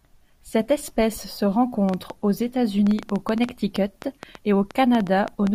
Cette espèce se rencontre aux États-Unis au Connecticut et au Canada au